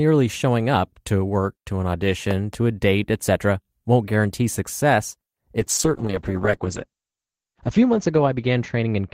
merely showing up to work, to an audition, to a date, etc., won't guarantee success, it's certainly a prerequisite. A few months ago, I began training in